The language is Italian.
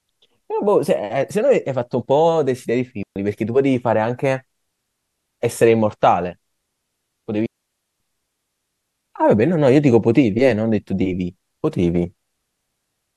boh, se, eh, se no hai fatto un po' desideri frivoli, perché tu potevi fare anche essere immortale. Potevi Ah, vabbè, no, no, io dico potevi, eh, non ho detto devi. Potevi.